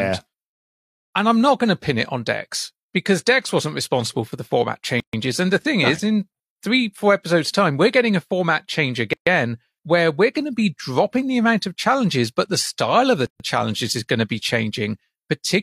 Yeah. And I'm not going to pin it on Dex because Dex wasn't responsible for the format changes. And the thing no. is, in three, four episodes' time, we're getting a format change again where we're going to be dropping the amount of challenges, but the style of the challenges is going to be changing particularly